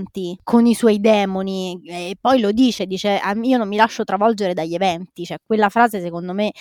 conti con i suoi demoni eh, e poi lo dice, dice: io non mi lascio travolgere dagli eventi". Cioè quella frase secondo me,